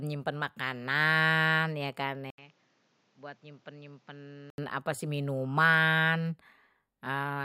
nyimpen makanan iye kan ye, buat nyimpen nyimpen apa sih minuman,